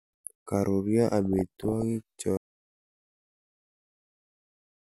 Karuryo amitwogik cho